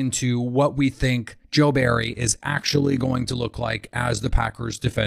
into what we think Joe Barry is actually going to look like as the Packers defensive